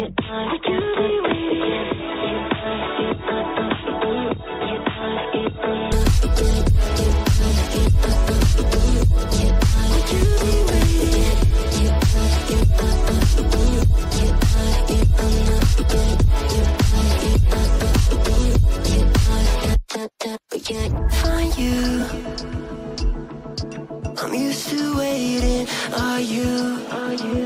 can't find you. I'm used to waiting. Are you? Are